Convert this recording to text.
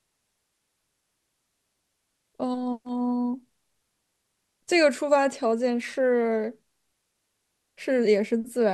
嗯、这个触发条件是是也是自